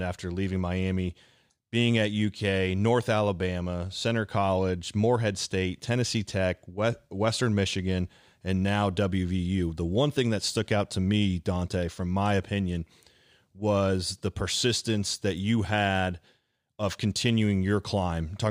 after leaving Miami, being at UK, North Alabama, Centre College, Morehead State, Tennessee Tech, Western Michigan, and now WVU. The one thing that stuck out to me, Dontae, from my opinion, was the persistence that you had of continuing your climb. I'm talking